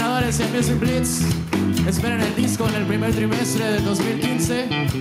a Music Blitz. Esperen el disco en el primer trimestre de 2015.